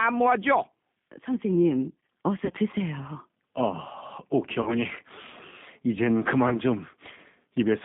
난무하죠. 선생님, 어서 드세요. 아, 오키 어머니. 이젠 그만 좀 입에서